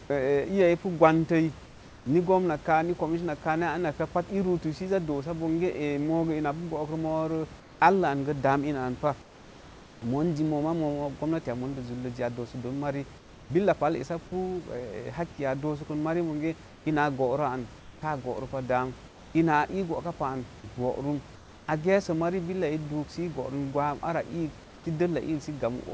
a. a iya ipu gwantəi, ni gomnak kaa, ni komisənak kaa, ii ruutuk sə ii zaa doosa bonge a mao gə ina apu boo roo moo roo allə an gə daam innan pah, munji maoma moo gomnati a man də zulləs ji a do. sək doon mari, billa pal essapu hakki a doosəkən mari monge ina a gooro an ka gooro pa, daam ina a ii gooka pa an goorum, a gesə mari billaa du sə ii goorun gwan arra iik sə della iil sə gam